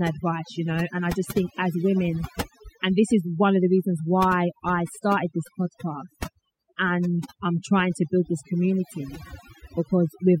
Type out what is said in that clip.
advice, you know. And I just think as women, and this is one of the reasons why I started this podcast and I'm trying to build this community because